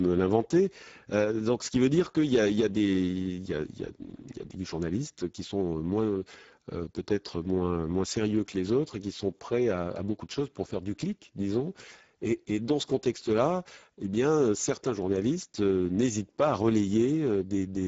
l'inventer. donc ce qui veut dire qu'il y, a, des journalistes qui sont moins... peut-être moins, sérieux que les autres et qui sont prêts à beaucoup de choses pour faire du clic, disons, et, dans ce contexte-là, eh bien, euh, certains journalistes euh, n'hésitent pas à relayer euh, des,